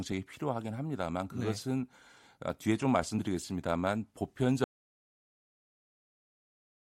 정책이 필요하긴 합니다만 네. 그것은 네. 아, 뒤에 좀 말씀드리겠습니다만 보편적인 도입하는